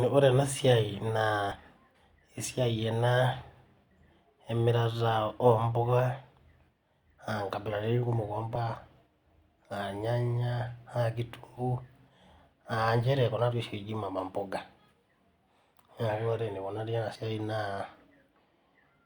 Ore enasia na esiai ena emirata ompuka aa nkabilaitin kumok ompuka ornyanya, kitunguu aa nchere kuna oshi eji mama mboga na ore enikunari enasia na